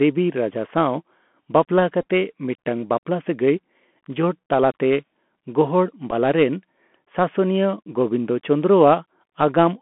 ᱨᱟᱡᱟ ᱥᱟᱣ ᱵᱟᱯᱞᱟ ᱠᱟᱛᱮ ᱢᱤᱫᱴᱟᱝ ᱵᱟᱯᱞᱟ ᱥᱟᱹᱜᱟᱹᱭ ᱡᱳᱴ ᱛᱟᱞᱟᱛᱮ ᱜᱚᱦᱚᱲᱵᱟᱞᱟᱨᱮᱱ ᱥᱟᱥᱱᱤᱭᱟ ᱜᱳᱵᱤᱱᱫᱪᱚᱱᱫᱨᱚ ᱟᱜ ᱟᱜᱟᱢ